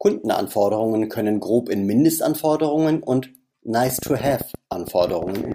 Kundenanforderungen können grob in Mindestanforderungen und "„Nice-to-have“"-Anforderungen